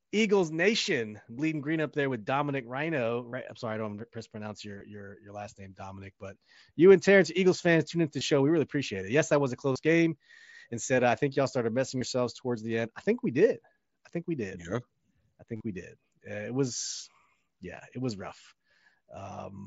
Eagles Nation, bleeding green up there with Dominic Rhino. Right, I'm sorry, I don't mispronounce your your your last name, Dominic. But you and Terrence, Eagles fans, tune into the show. We really appreciate it. Yes, that was a close game, and said I think y'all started messing yourselves towards the end. I think we did. I think we did. Yeah. I think we did. Uh, it was, yeah, it was rough. Um,